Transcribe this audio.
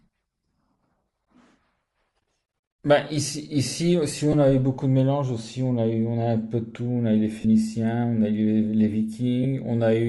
Bah, ici, ici, si on a eu beaucoup de mélanges aussi, on a eu, on a un peu de tout. On a eu les Phéniciens, on a eu les, les Vikings, on a eu